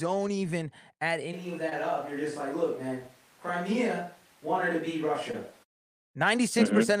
don't even add any of that up, you're just like, look, man, Crimea wanted to be Russia. 96% percent mm-hmm.